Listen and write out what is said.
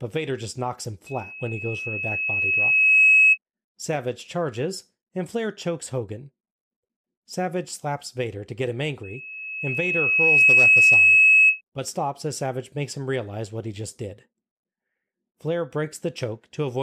but Vader just knocks him flat when he goes for a back body drop. Savage charges, and Flair chokes Hogan. Savage slaps Vader to get him angry, and Vader hurls the ref aside, but stops as Savage makes him realize what he just did. Flair breaks the choke to avoid